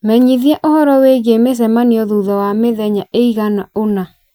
menyithia ũhoro wĩgiĩ mĩcemanio thutha wa mĩthenya ĩigana ũna